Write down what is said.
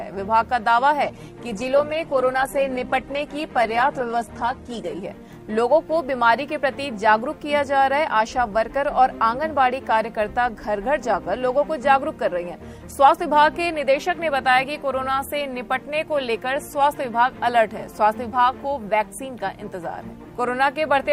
है विभाग का दावा है कि जिलों में कोरोना से निपटने की पर्याप्त व्यवस्था की गई है लोगों को बीमारी के प्रति जागरूक किया जा रहा है आशा वर्कर और आंगनबाड़ी कार्यकर्ता घर घर जाकर लोगों को जागरूक कर रही हैं। स्वास्थ्य विभाग के निदेशक ने बताया कि कोरोना से निपटने को लेकर स्वास्थ्य विभाग अलर्ट है स्वास्थ्य विभाग को वैक्सीन का इंतजार है कोरोना के बढ़ते